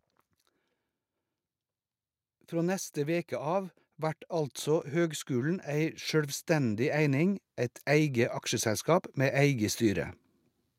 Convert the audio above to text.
Frå neste veke av vert altså høgskulen ei sjølvstendig eining, eit eige aksjeselskap med eige styre.